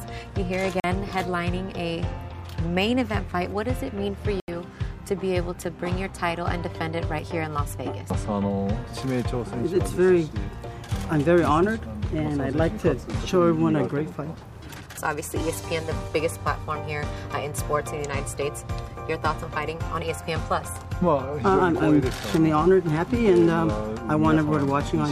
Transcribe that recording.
You're here again headlining a main event fight. What does it mean for you to be able to bring your title and defend it right here in Las Vegas? It's very, I'm very honored and I'd like to show everyone a great fight. It's obviously ESPN, the biggest platform here uh, in sports in the United States. Your thoughts on fighting on ESPN Plus? Well, uh, I'm, I'm extremely honored and happy, and um, I want everyone watching on